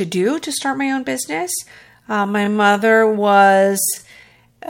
do to start my own business. Uh, my mother was